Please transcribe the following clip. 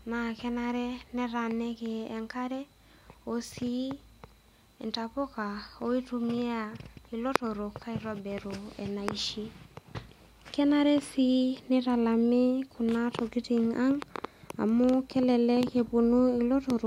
naa kenare netaaniki enkare oo sii intapuka piitumia ilotorok aitobiru enaishi. Kenare sii nitalami kuna tokitin aang' amu kelelek eponu ilotorok